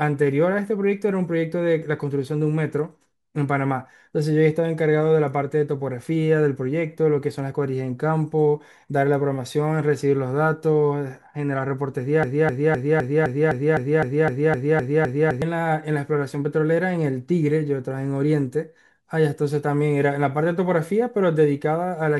Anterior a este proyecto era un proyecto de la construcción de un metro en Panamá. Entonces yo ya estaba encargado de la parte de topografía, del proyecto, lo que son las cuadrillas en campo dar la programación, recibir los datos, generar reportes diarios. en la, en la exploración petrolera en el Tigre, yo trabajé en Oriente. Allá entonces también era en la parte de topografía, pero dedicada a la